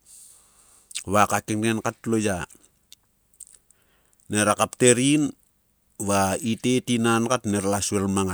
va ka keknen kat tlo ya. Nera kapter in va itet, inan kat, ner la svil mang